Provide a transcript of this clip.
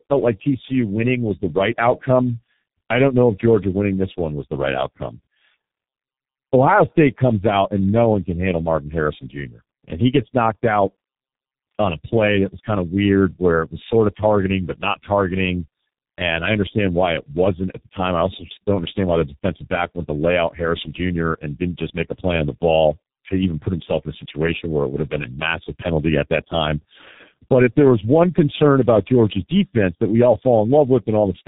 felt like TCU winning was the right outcome, I don't know if Georgia winning this one was the right outcome. Ohio State comes out and no one can handle Marvin Harrison Jr. And he gets knocked out on a play that was kind of weird where it was sort of targeting but not targeting. And I understand why it wasn't at the time. I also don't understand why the defensive back went to lay out Harrison Jr. and didn't just make a play on the ball to even put himself in a situation where it would have been a massive penalty at that time. But if there was one concern about Georgia's defense that we all fall in love with and all the